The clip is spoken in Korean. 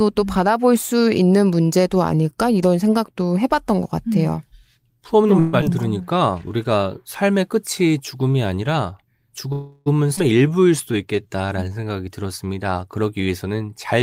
또 바라볼 수 있는 문제도 아닐까 이런 생각도 해봤던 것 같아요. 음. 푸엄님 어, 말씀 들으니까 우리가 삶의 끝이 죽음이 아니라 죽음은 삶의 일부일 수도 있겠다라는 생각이 들었습니다. 그러기 위해서는 잘